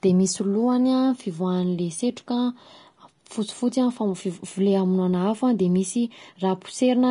de misy lohany an, fivoahan'le setroka fotsifotsy an, le hamonoana afo de misy raha potserina